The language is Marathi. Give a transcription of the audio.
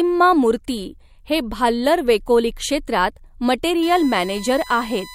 मादिम्मा मूर्ती हे भाल्लर वेकोलि क्षेत्रात मटेरिअल मॅनेजर आहेत.